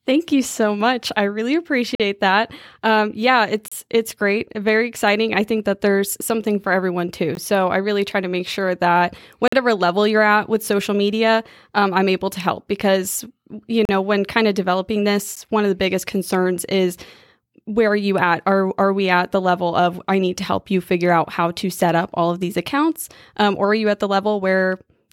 Thank you so much. I really appreciate that. Um, yeah, it's it's great, very exciting. I think that there's something for everyone too. So I really try to make sure that whatever level you're at with social media, um, I'm able to help because you know when kind of developing this, one of the biggest concerns is where are you at? Are are we at the level of I need to help you figure out how to set up all of these accounts, um, or are you at the level where